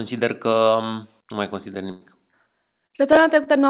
Consider că nu mai consider nimic. Săptămâna trecută nu